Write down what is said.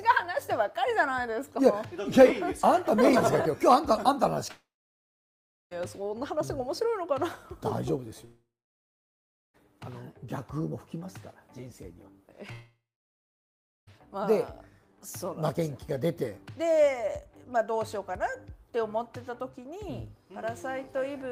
が話してばっかりじゃないですかいやいやあんたメインですよ今日今日あんたあんたの話やそんな話が面白いのかな、大丈夫ですあの逆風も吹きますから人生にはまあ、で負けん気が出てで、まあ、どうしようかなって思ってた時に「パラサイト・イ